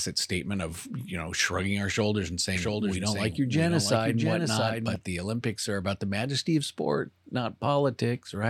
statement of, you know, shrugging our shoulders and saying, we don't like your genocide and whatnot, but the Olympics are about the majesty of sport, not politics,